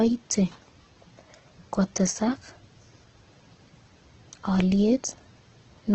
indoite kotesak olyet